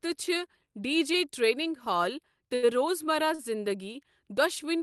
چھِ D J training hall تہٕ روزمرہ زنٛدگی دۄشوٕنی